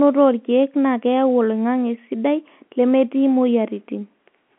oo ilkiek naa keyau oloingange sidai lemetii moyiaritin